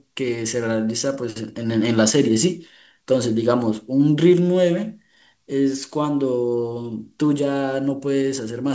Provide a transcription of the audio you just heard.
que se realiza pues, en, en- en la serie, ¿sí? Entonces, digamos, un RIR 9 es cuando tú ya no puedes hacer más,